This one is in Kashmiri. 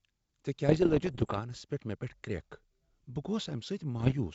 ژےٚ کیٛاز لٲجتھ دکانس پیٹھ مےٚ پیٹھ کرٛیکھ، بہٕ گوس امہ سۭتۍ مایوس۔